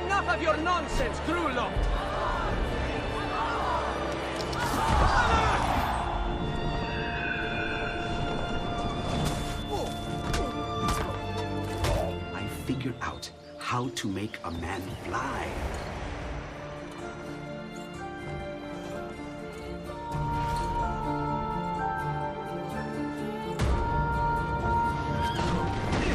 Enough of your nonsense, Grulop! I figured out how to make a man fly.